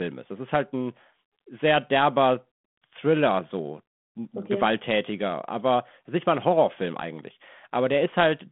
ist. Das ist halt ein sehr derber Thriller so, Okay. gewalttätiger, aber das ist nicht mal ein Horrorfilm eigentlich. Aber der ist halt